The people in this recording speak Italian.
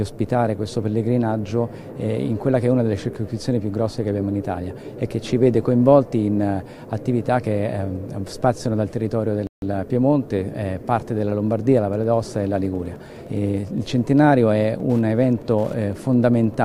ospitare questo pellegrinaggio eh, in quella che è una delle circoscrizioni più grosse che abbiamo in Italia e che ci vede coinvolti in eh, attività che ehm, spaziano dal territorio del Piemonte, parte della Lombardia, la Valle d'Aosta e la Liguria. Il centenario è un evento fondamentale